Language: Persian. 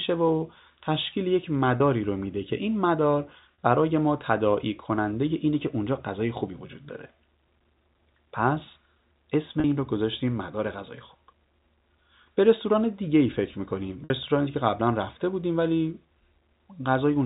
میشه و تشکیل یک مداری رو میده که این مدار برای ما تداعی کننده اینه که اونجا غذای خوبی وجود داره پس اسم این رو گذاشتیم مدار غذای خوب به رستوران دیگه ای فکر میکنیم رستورانی که قبلا رفته بودیم ولی غذای اونجا